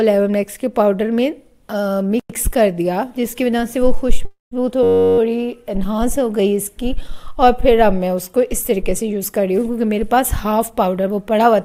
लेवन max के powder में mix कर दिया जिसकी वजह से वो खुशबू थोड़ी इन्हांस हो गई इसकी और फिर अब मैं उसको इस तरीके से यूज़ कर रही हूँ क्योंकि मेरे पास हाफ़ पाउडर वो पड़ा हुआ था लेमन